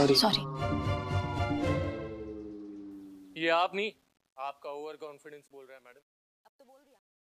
sorry sorry ये आप नहीं आपका ओवर कॉन्फिडेंस बोल रहा है मैडम अब तो बोल दिया हमने